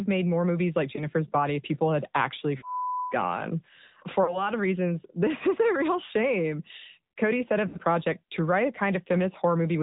have made more movies like Jennifer's Body if people had actually gone. For of reasons, this is a real shame. Cody said of project, to write a kind of feminist horror movie